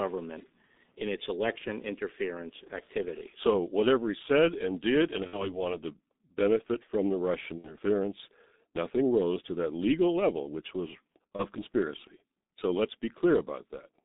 government in its election interference activities. So, whatever he said and did and wanted to benefit from the Russian interference, nothing rose to that legal level, which was of conspiracy. So, let's be clear about that.